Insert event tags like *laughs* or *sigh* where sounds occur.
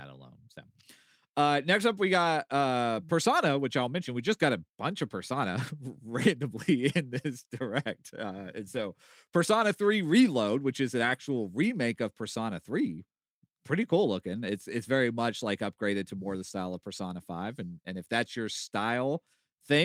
that alone. So. Uh, next up, we got uh, Persona, which I'll mention. We just got a bunch of Persona *laughs* randomly in this direct. Uh, and so, Persona 3 Reload, which is an actual remake of Persona 3, pretty cool looking. It's it's very much like upgraded to more the style of Persona 5. And, and if that's your style thing,